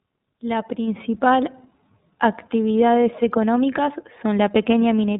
La principal actividades económicas son la pequeña